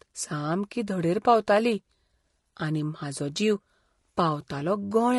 सामकी धडेर पावताली, आनी म्हाजो जीव पावतालो गळ्यांत!